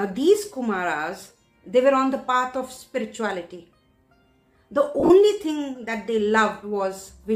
these Kumaras, they were on the path of spirituality. The only thing that they loved was